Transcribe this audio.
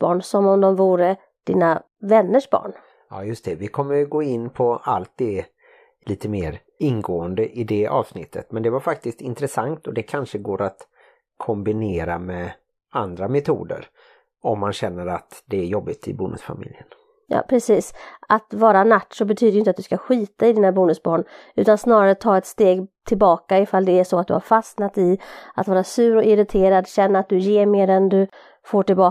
som om de vore dina vänners barn. Ja just det, vi kommer gå in på allt det lite mer ingående i det avsnittet. Men det var faktiskt intressant och det kanske går att kombinera med andra metoder om man känner att det är jobbigt i bonusfamiljen. Ja, precis. Att vara nacho betyder ju inte att du ska skita i dina bonusbarn utan snarare ta ett steg tillbaka ifall det är så att du har fastnat i att vara sur och irriterad, känna att du ger mer än du får tillbaka